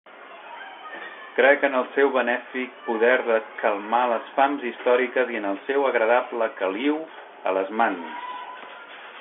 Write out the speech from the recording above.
Crec en el seu benèfic poder de calmar les fams històriques i en el seu agradable caliu a les mans.